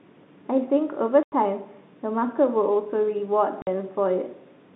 I think over time the market will also reward them for it